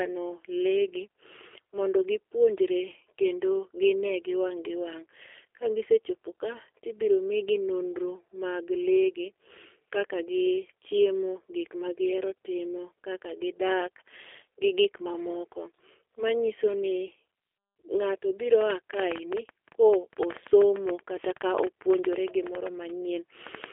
kano leegi, mondo gipuonjre kendo ginegi wang' giwang'. Ka gisechopo ka, tibiro migi nonro mag lee gi, kaka gichiemo gikmagihero timo kaka gidak, gi gik mamoko. Manyiso ni ng'ato biro a kaendi ko osomo kata ka opuonjore gimoro manyien.